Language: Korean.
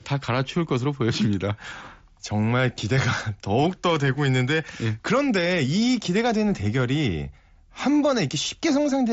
다 갈아치울 것으로 보여집니다. 정말 기대가 더욱더 되고 있는데 예. 그런데 이 기대가 되는 대결이 한 번에 이렇게 쉽게 성상된